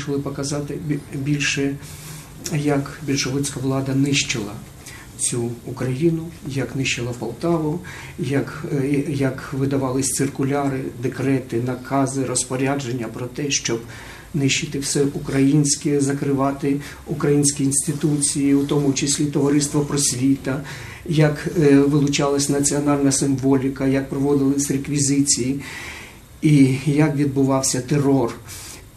показати більше як більшовицька влада нищила цю Україну, як нищила Полтаву, як е, як видавались циркуляри, декрети, накази, розпорядження про те, щоб нищити все українське, закривати українські інституції, у тому числі товариство просвіта. Як е, вилучалась національна символіка, як проводились реквізиції, і як відбувався терор.